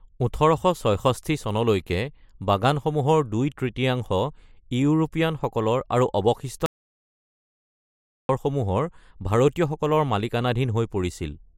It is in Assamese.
১৮৬৬ চনলৈকে বাগানসমূহৰ দুই তৃতীয়াংশ ইউৰোপীয়ানসকলৰ আৰু অবশিষ্টখিনি চহৰসমূহৰ ভাৰতীয়সকলৰ মালিকানাধীন হৈ পৰিছিল।